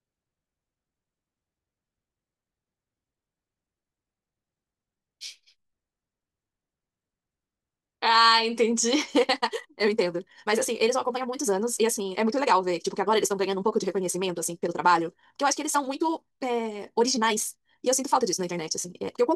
Ah, entendi. Eu entendo. Mas assim, eles vão acompanhar muitos anos e assim, é muito legal ver que tipo que agora eles estão ganhando um pouco de reconhecimento assim pelo trabalho, que eu acho que eles são muito é, originais. E eu sinto falta disso na internet, assim. É, porque o